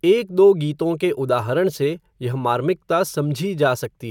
एक दो गीतों के उदाहरण से, यह मार्मिकता, समझी जा सकती